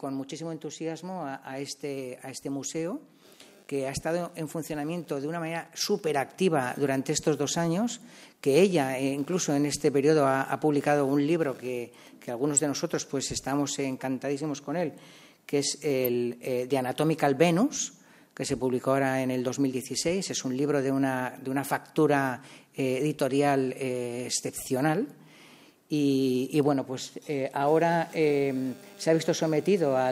con muchísimo entusiasmo este, a, este, museo que ha estado en funcionamiento de una manera súper activa durante estos dos años, que ella incluso en este periodo ha, publicado un libro que, que algunos de nosotros pues estamos encantadísimos con él, que es el De eh, The Anatomical Venus, que se publicó ahora en el 2016. Es un libro de una, factura eh, editorial eh, excepcional. Y, bueno, pues ahora se ha visto sometido a